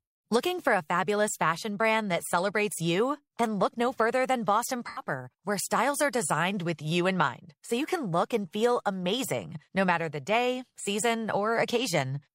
Looking for a fabulous fashion brand that celebrates you? Then look no further than Boston Proper, where styles are designed with you in mind, so you can look and feel amazing no matter the day, season, or occasion.